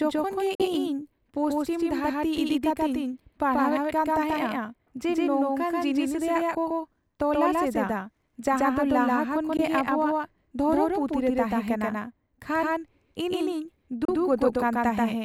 ᱡᱚᱠᱷᱚᱱ ᱜᱮ ᱤᱧ ᱯᱚᱪᱷᱤᱢ ᱫᱷᱟᱹᱨᱛᱤ ᱤᱫᱤ ᱠᱟᱛᱮᱧ ᱯᱟᱲᱦᱟᱣᱮᱫ ᱠᱟᱱ ᱛᱟᱦᱮᱸᱜᱼᱟ ᱡᱮ ᱱᱚᱝᱠᱟᱱ ᱡᱤᱱᱤᱥ ᱨᱮᱭᱟᱜ ᱠᱚ "ᱛᱚᱞᱟᱥ" ᱮᱫᱟ ᱡᱟᱦᱟᱸᱫᱚ ᱞᱟᱦᱟ ᱠᱷᱚᱱ ᱜᱮ ᱟᱵᱚᱣᱟᱜ ᱫᱷᱚᱨᱚᱢ ᱯᱩᱛᱷᱤ ᱨᱮ ᱛᱟᱦᱮᱸᱠᱟᱱᱟ, ᱠᱷᱟᱱ ᱤᱧᱤᱧ ᱫᱩᱠ ᱜᱚᱫᱚᱜ ᱠᱟᱱ ᱛᱟᱦᱮᱸᱜ ᱾